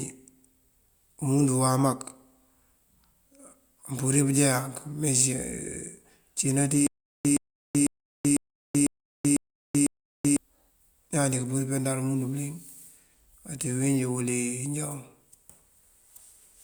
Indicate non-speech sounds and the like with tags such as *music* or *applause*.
Umúndu wáan mak, *hesitation* mëmpurir pëjá ank. Me *hesitation* cína ţí, njá dika purir puyandar umúndu bëliyëng. Ţí uwínjí wël wí já wun.